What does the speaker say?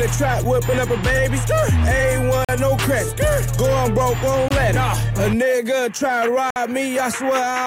In the trap, whipping up a baby. A1, no credit. Going broke, won't let it. Nah. A nigga try to rob me, I swear I